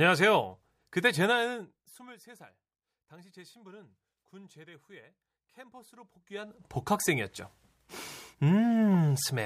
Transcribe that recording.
안녕하세요. 그때 제 나이는 23살. 당시 제 신분은 군 제대 후에 캠퍼스로 복귀한 복학생이었죠. 음, 스멜.